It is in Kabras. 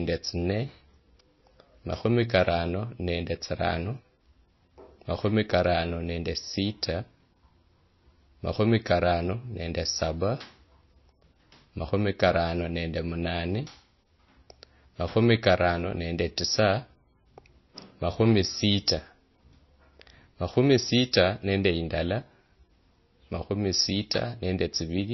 nende tsine. makhumi karano nende tsirano. makhumi karano nende sita. makhumi karano nende saba. makhumi karano nende munane. makhumi karano nende tisa. makhumi sita. makhumi sita nende indala makhuisita nende tsivili.